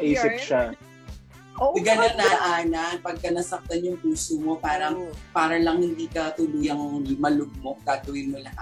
maisip siya. Oh, Bigyan na na, iba-iba, iba-iba na pinagdadaanan pagka nasaktan yung puso mo. Parang, oh. para lang hindi ka tuluyang malugmok, gagawin mo